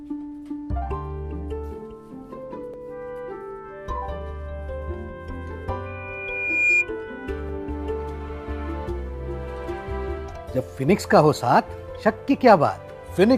जब फिनिक्स का हो साथ शक की क्या बात फिनिक्स